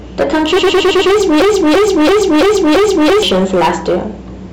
the countries relations last year